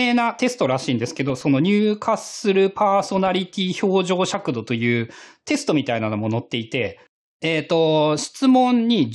名なテストらしいんですけど、その入荷するパーソナリティ表情尺度というテストみたいなのも載っていて、えっと、質問に